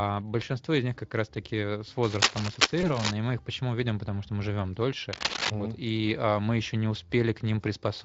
большинство из них как раз-таки с возрастом ассоциированы, и мы их почему видим, потому что мы живем дольше, mm-hmm. вот, и а, мы еще не успели к ним приспособиться,